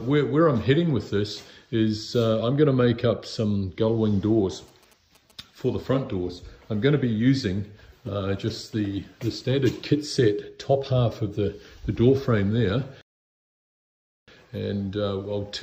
where, where, I'm heading with this is uh, I'm going to make up some gull wing doors for the front doors. I'm going to be using uh, just the, the standard kit set top half of the, the door frame there. And uh, I'll TIG